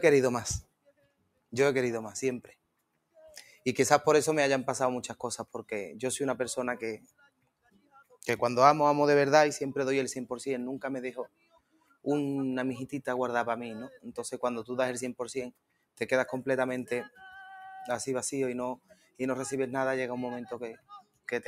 querido más, yo he querido más, siempre. Y quizás por eso me hayan pasado muchas cosas, porque yo soy una persona que, que cuando amo, amo de verdad y siempre doy el 100%, nunca me dejo una mijitita guardada para mí, ¿no? Entonces cuando tú das el 100%, te quedas completamente así vacío y no, y no recibes nada, llega un momento que, te